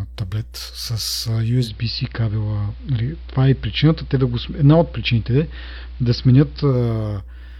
таблет с USB-C кабела. Нали, това е причината, те да го, една от причините да сменят а,